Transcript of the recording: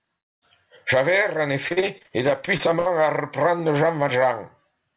Javert en effet aida puissamment à reprendre Jean Valjean.